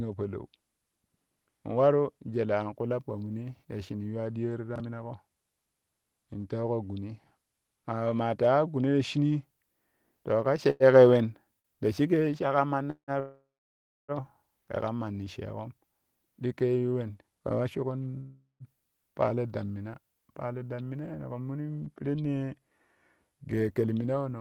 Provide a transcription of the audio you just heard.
palau in waru jele an kwi la pomuni ya shin yuwa diyoo ti ta minaƙo in teuƙo guni ma maa teƙaƙo guni to ka sheeƙei wen da shiƙe shaka mannato kɛ kan manni sheeƙom ɗikkei yuun wen kɛ wa shugin palin ta mina palin ta mina ya ƙo minin pirenna gee kɛl mina wono